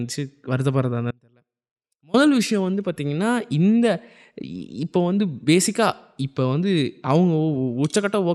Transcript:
வந்துச்சு வருத்தப்படுறதா முதல் விஷயம் வந்து பார்த்திங்கன்னா இந்த இப்போ வந்து பேசிக்காக இப்போ வந்து அவங்க உச்சக்கட்ட